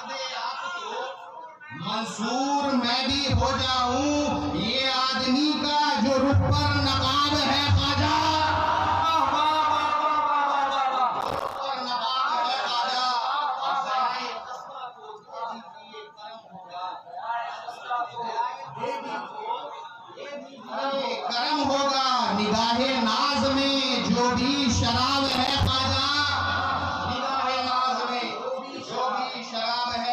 मंसूर मैं भी हो जाऊं ये आदमी का जो रुख पर न